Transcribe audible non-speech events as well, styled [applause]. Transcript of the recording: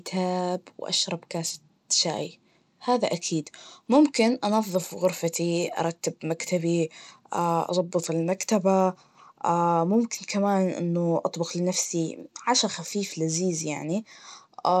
كتاب وأشرب كاسة شاي, هذا أكيد, ممكن أنظف غرفتي, أرتب مكتبي, [hesitation] أظبط المكتبة, [hesitation] ممكن كمان إنه أطبخ لنفسي, عشا خفيف لذيذ يعني,